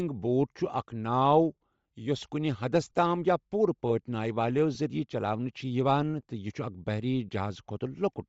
boat چھِ اکھ ناو یوٚس کُنہِ حَدَس تام یا پوٗرٕ پٲٹھۍ نایہِ والٮ۪و ذٔریعہٕ چلاونہِ چھِ یِوان تہٕ یہِ چھُ اکھ بحری جہازٕ کھۄتہٕ لۄکُٹ